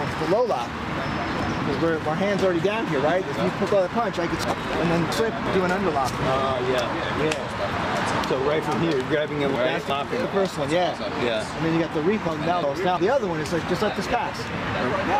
the low lock because our hand's already down here, right? If you uh-huh. put the punch, I could slip and then do an underlock. Oh, uh, yeah. Yeah. So right from here, grabbing and lopping, right? That's the first one, yeah. Yeah. And then you got the repulse. Now, now the other one is like just let this pass.